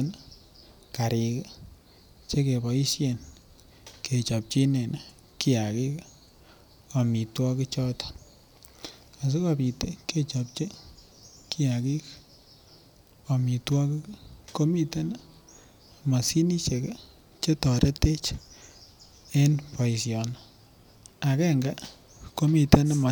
karik chekeboisien kechopchinen kiagik amitwokichhoton asikobit kechopchi kiagik amitwokichoton komiten mashuinishek chetoretech en boisioni akenge komiten